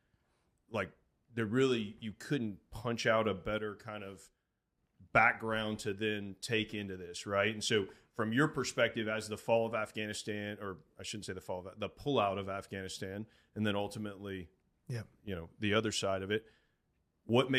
like there really you couldn't punch out a better kind of background to then take into this, right? And so, from your perspective, as the fall of Afghanistan, or I shouldn't say the fall of the pullout of Afghanistan, and then ultimately, yeah, you know, the other side of it. What